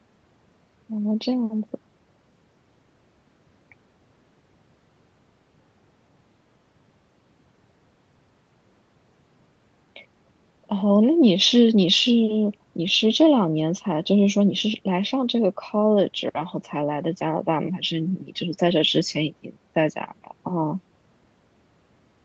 哦，这样子。哦，那你是你是你是这两年才，就是说你是来上这个 college，然后才来的加拿大吗？还是你就是在这之前已经在加拿大？啊，